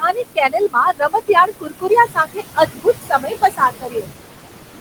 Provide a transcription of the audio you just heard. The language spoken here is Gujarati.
સ્થાનિક કેનેલમાં રમતિયાળ કુરકુરિયા સાથે અદ્ભુત સમય પસાર કર્યો.